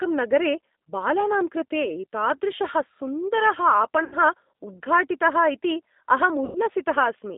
नगरे बालानां कृते एतादृशः सुन्दरः आपणः उद्घाटितः इति अहम् उल्लसितः अस्मि।